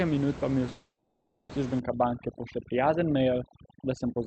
minut pa mi uslužbenka banke pošlje prijazen mejl, da sem pozabil podpisati